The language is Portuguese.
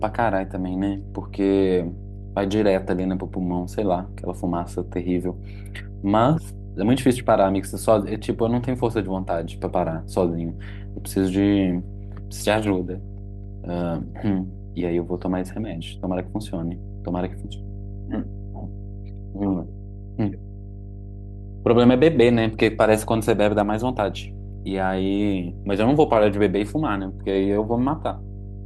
pra caralho também, né? Porque vai direto ali, né, pro pulmão, sei lá, aquela fumaça terrível. Mas é muito difícil de parar, amigo. Você só, é, tipo, eu não tenho força de vontade pra parar sozinho. Eu preciso de, preciso de ajuda. Ah, e aí eu vou tomar esse remédio. Tomara que funcione. Tomara que funcione. Hum. Hum. O problema é beber, né? Porque parece que quando você bebe dá mais vontade. E aí. Mas eu não vou parar de beber e fumar, né? Porque aí eu vou me matar.